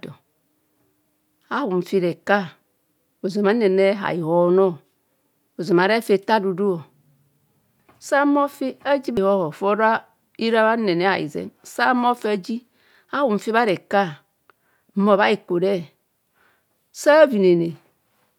don, ahun fi reka ozama nene abihono. Ozama a reb fi etadudu, sa humo fi aji ahun fi bhareka ahumo bhikure sa ayinene